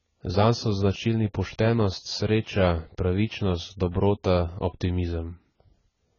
Zanj so značilni poštenost, sreča, pravičnost, dobrota, optimizem.